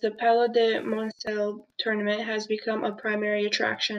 the "Palio di Monselice" tournament has become a primary attraction.